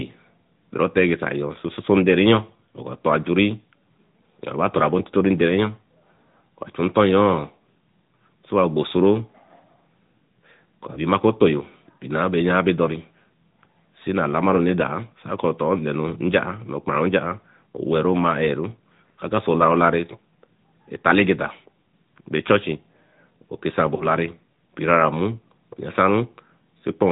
do ro oto-egeta yo sosotonn otor ajuri ekereba intito nde nye o, ka chu nteyoõ so wa gbo osoroõ w na okuotoryo binabe yabedon see m yamanu duran ako torn injian no ekparovic injianath wens mai eru kasclarelare etalege beh churchi, okeshan bo-clare biraramu, wesannu, see kpon